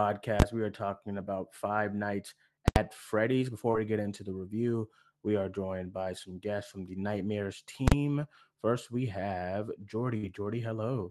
podcast. We are talking about Five Nights at Freddy's. Before we get into the review, we are joined by some guests from the Nightmares team. First, we have Jordy. Jordy, hello.